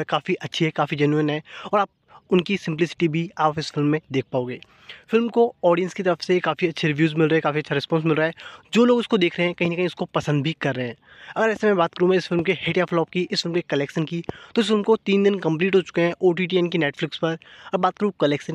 है काफ़ी अच्छी है काफ़ी जेनुअन है और आप उनकी सिंप्लिसिटी भी आप इस फिल्म में देख पाओगे फिल्म को ऑडियंस की तरफ से काफ़ी अच्छे रिव्यूज़ मिल रहे हैं काफ़ी अच्छा रिस्पॉन्स मिल रहा है जो लोग उसको देख रहे हैं कहीं ना कहीं उसको पसंद भी कर रहे हैं अगर ऐसे में बात करूँ मैं इस फिल्म के हिट या फ्लॉप की इस फिल्म के कलेक्शन की तो इस फिल्म को तीन दिन कंप्लीट हो चुके हैं ओ टी टी की नेटफ्लिक्स पर अब बात करूँ कलेक्शन